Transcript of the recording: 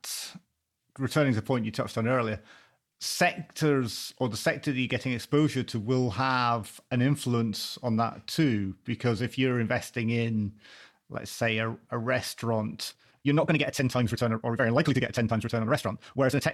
returning to the point you touched on earlier, sectors or the sector that you're getting exposure to will have an influence on that too. Because if you're investing in, let's say, a, a restaurant, you're not going to get a 10 times return or, or very unlikely to get a 10 times return on a restaurant. Whereas in a tech